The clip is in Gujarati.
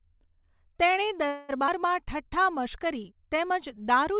તેણે દરબારમાં ઠઠ્ઠા મશ્કરી તેમજ દારૂ